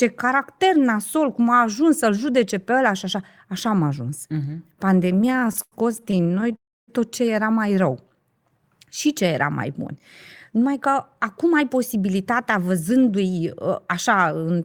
ce caracter nasol, cum a ajuns să-l judece pe ăla și așa. Așa am ajuns. Uh-huh. Pandemia a scos din noi tot ce era mai rău și ce era mai bun. Uh, numai că acum ai posibilitatea, văzându-i uh, așa, într-un